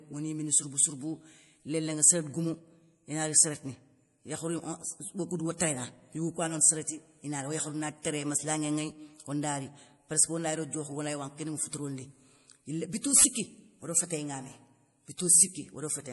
oni mini sourbe sourbou, léléŋa sérétti goumou, inari séréttini, yakharou on okoudou o téréna, yougou kouya lono sérétini inari, oyakharou na téré massalanŋé ŋéy onda ri préssk ogana ro diokhé ogana gni wankhini, kén ndima foutouro li yilé, bito siki odo fétéyé nga mé,